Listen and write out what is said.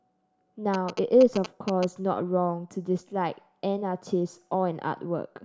now it is of course not wrong to dislike an artist or an artwork